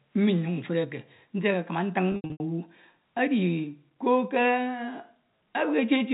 mminyuñ mfreke nsikakama nfiñ nno mm’owu edi ko ke e nsikakama nfiñ nno mm’owu edi ko ke e ebihi eti eti